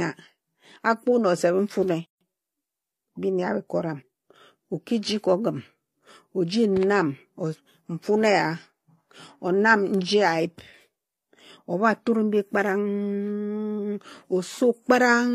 a kpu na oseb nfune bi ne akoram o ki ji ka ogim oji nam nfune eya, onam nje ayip, obha ture mbi kparang, osu kparang,